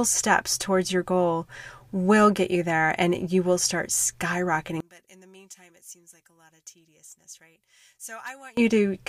steps towards your goal will get you there and you will start skyrocketing. But in the meantime, it seems like a lot of tediousness, right? So I want you to